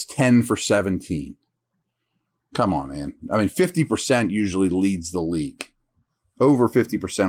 10 for 17. Come on, man. I mean, 50% usually leads the league, over 50%